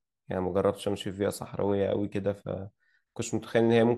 يعني ما جربتش امشي في بيئة صحراوية قوي كده ف كنتش متخيل ان هي ممكن